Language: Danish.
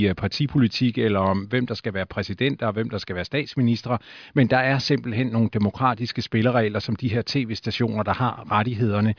i partipolitik eller om, hvem der skal være præsident og hvem der skal være statsminister, men der er simpelthen nogle demokratiske spilleregler, som de her tv-stationer, der har rettighederne